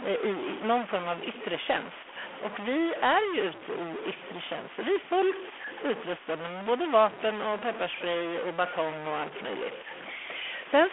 i, eh, i någon form av yttre tjänst. Och vi är ju ute i yttre tjänst, så vi är fullt utrustade med både vapen och pepparspray och batong och allt möjligt. Sen